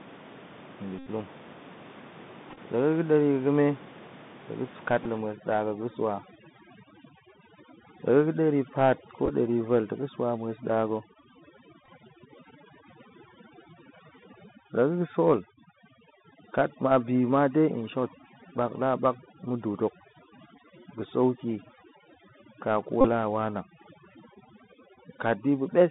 nbit lun, la ga̱ ga̱ dari ga̱ ga̱me, tong swa kat la mues ɗa ga̱ ga̱ swa, la ga̱ ga̱ dari ga̱ pat ko dari vel tong ga̱ swa mues ɗa ga̱ la ga̱ ga̱ sol kat ma bi ma dai in short, ɓak la ɓak mudu'ut tok ga̱ sauki ka ko la wanang kat bi pae ɓes